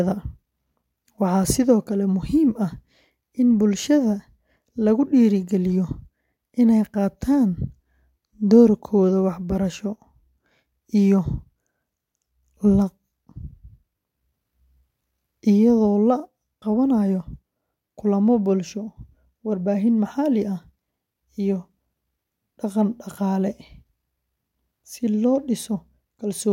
Waxaa sidoo kale muhiim ah in bulshada lagu dhiirrigeliyo inay qaataan doorkooda waxbarasho iyadoo la qabanayo kulamo bulsho, warbaahin maxalli ah, iyo dhaqan-dhaqaale si loo dhiso kalsooni.